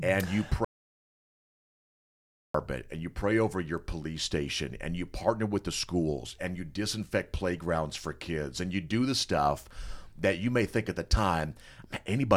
and you pray department and you pray over your police station and you partner with the schools and you disinfect playgrounds for kids and you do the stuff that you may think at the time, anybody